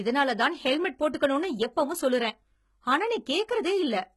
இதனாலதான் ஹெல்மெட் போட்டுக்கணும்னு எப்பவும் சொல்லுறேன். ஆனா நீ கேக்குறதே இல்ல.